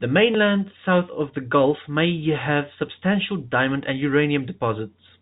The mainland south of the gulf may have substantial diamond and uranium deposits.